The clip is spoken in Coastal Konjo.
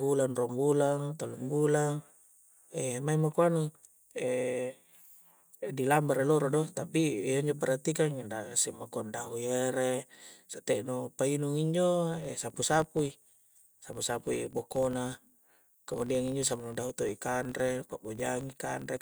sihulang ro' raunghulang, tallu' bulang e' maeng meko anui' e' e' dilabra i' rolo do, tapi' injo peratikangi na isse mako daungi ere' setia'i nu painung injo e' sapu-sapu'i sapu-sapu'i poko'na kemudian injo samudoto'i kanre pa'bojangi kanre,